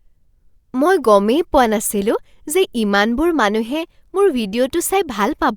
মই গমেই পোৱা নাছিলো যে ইমানবোৰ মানুহে মোৰ ভিডিঅ'টো চাই ভাল পাব!